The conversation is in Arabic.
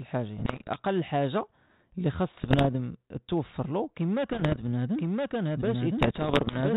الحاجه يعني اقل حاجه اللي خاص بنادم توفر له كما كان هاد بنادم باش يتعتبر بنادم